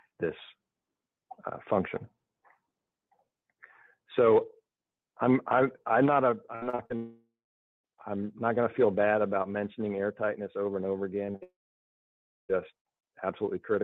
this uh, function. So I'm I'm I'm not a I'm not going I'm not going to feel bad about mentioning air tightness over and over again. just absolutely